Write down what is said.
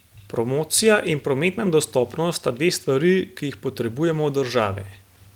Promocija in prometna dostopnost sta dve stvari, ki jih potrebujemo od države.